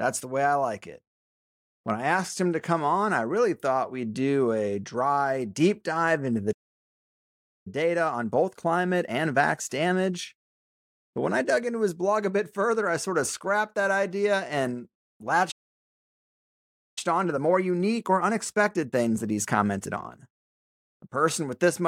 That's the way I like it. When I asked him to come on, I really thought we'd do a dry, deep dive into the data on both climate and vax damage. But when I dug into his blog a bit further, I sort of scrapped that idea and latched on to the more unique or unexpected things that he's commented on. A person with this